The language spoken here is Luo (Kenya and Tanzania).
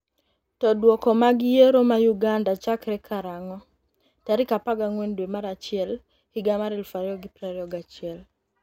to Duoko mag yiero ma Uganda chakre karang'o tarik 14 dwe mar achiel higa mar 2021?